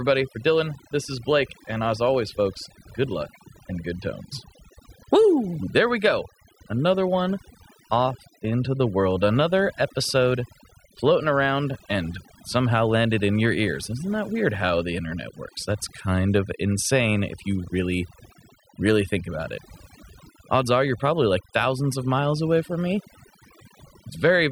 everybody. For Dylan, this is Blake, and as always, folks, good luck and good tones. Woo! There we go. Another one off into the world. Another episode floating around and somehow landed in your ears. Isn't that weird how the internet works? That's kind of insane if you really, really think about it odds are you're probably like thousands of miles away from me. It's very,